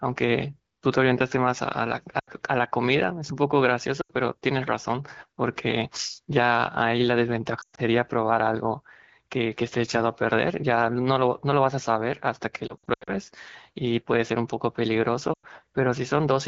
aunque tú te orientaste más a, a la, a- a la comida, es un poco gracioso, pero tienes razón, porque ya ahí la desventaja sería probar algo que, que esté echado a perder, ya no lo, no lo vas a saber hasta que lo pruebes y puede ser un poco peligroso, pero si son dosis